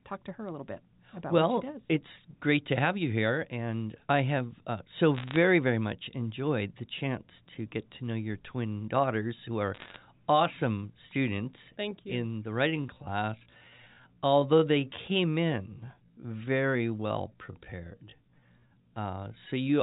talk to her a little bit about well, what she does. It's great to have you here, and I have uh, so very, very much enjoyed the chance to get to know your twin daughters, who are awesome students. Thank you. In the writing class, although they came in very well prepared. Uh, so you